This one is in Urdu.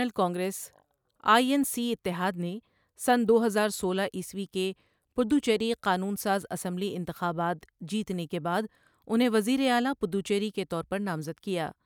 کانگریس آئی این سی اتحاد نے سنہ دو ہزار سولہ عیسوی کے پدوچیری قانون ساز اسمبلی انتخابات جیتے کے بعد انہیں وزیر اعلیٰ پدوچیری کے طور پر نامزد کیا